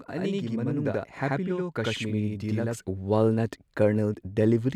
ꯑꯅꯤꯒꯤ ꯃꯅꯨꯡꯗ Happilo Kashmiri deluxe walnut colonel